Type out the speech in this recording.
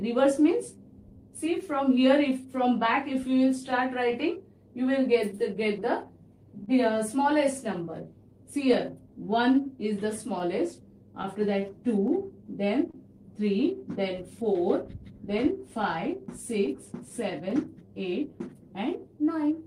Reverse means see from here if from back if you will start writing you will get the, get the the uh, smallest number. See here, 1 is the smallest, after that 2, then 3, then 4, then 5, 6, 7, 8 and 9.